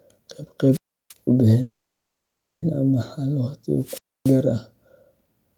qeyb qeyb u bixin, ama xal waqti ah.